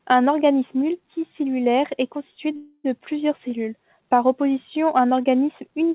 Un organisme multicellulaire est constitué de plusieurs cellules, par opposition à un organisme